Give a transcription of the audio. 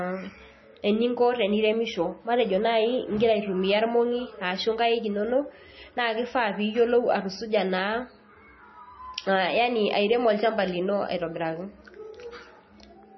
eninko teniremisho matejo naaji ingira aitumia irmong'i ashu inkaik inonok naa kifaa niyiolou atusuja naa yani airemo olchamba lino aetobiraki.